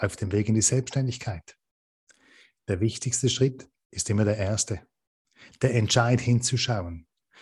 auf dem Weg in die Selbstständigkeit? Der wichtigste Schritt ist immer der erste. Der Entscheid hinzuschauen.